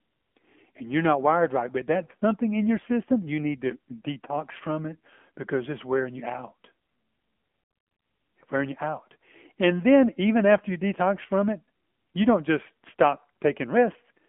and you're not wired right. But that something in your system, you need to detox from it because it's wearing you out. It's wearing you out. And then, even after you detox from it, you don't just stop taking rests